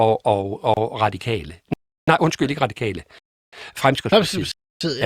og, og, og Radikale. Nej, undskyld, ikke Radikale. Fremskridspartiet. Fremskridspartiet, ja.